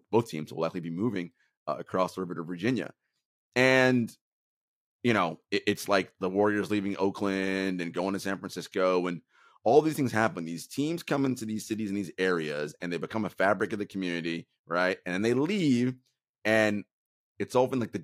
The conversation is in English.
both teams will likely be moving uh, across the river to Virginia. And you know, it, it's like the Warriors leaving Oakland and going to San Francisco and all these things happen. These teams come into these cities and these areas and they become a fabric of the community, right? And then they leave and it's often like the